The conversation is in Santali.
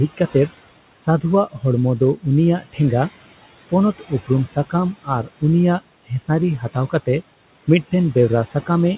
ᱡᱷᱤᱡ ᱠᱟᱛᱮ ᱥᱟᱫᱷᱩᱭᱟᱜ ᱦᱚᱲᱢᱚ ᱫᱚ ᱩᱱᱤᱭᱟᱜ ᱴᱷᱮᱜᱟ, ᱯᱚᱱᱚᱛ ᱩᱯᱨᱩᱢ ᱥᱟᱠᱟᱢ ᱟᱨ ᱩᱱᱤᱭᱟᱜ ᱦᱮᱸᱥᱟᱹᱨᱤ ᱦᱟᱛᱟᱣ ᱠᱟᱛᱮ ᱢᱤᱫᱴᱮᱱ ᱵᱮᱣᱨᱟ ᱥᱟᱠᱟᱢ ᱮ